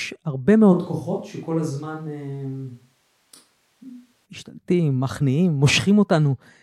הרבה מאוד כוחות שכל הזמן אמ, משתלטים, מכניעים, מושכים אותנו